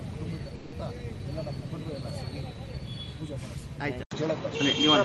ಅವ್ರ ಕುಟುಂಬಕ್ಕಂತ ಎಲ್ಲ ನಮ್ಮ ಕುಟುಂಬ ಎಲ್ಲ ಸೇರಿ ಪೂಜೆ ಮಾಡಿಸ್ತೀವಿ